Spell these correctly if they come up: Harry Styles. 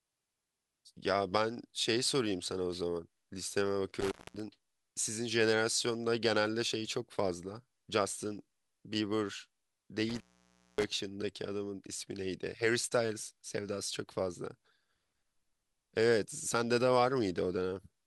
Ya ben şey sorayım sana o zaman. Listeme bakıyorum dedin. Sizin jenerasyonda genelde şey çok fazla. Justin Bieber değil Direction'daki adamın ismi neydi? Harry Styles sevdası çok fazla. Evet, sende de var mıydı o dönem?